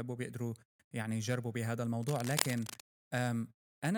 بيقدروا يعني يجربوا بهذا الموضوع لكن انا